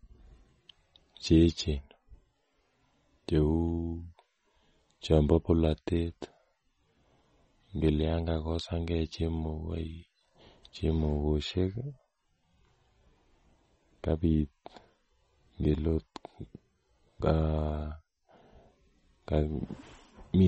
cheechen, cheu chombo bolotet ngele yan kakosang'e chemogoik, chemogosiek, kabit ngele ot mi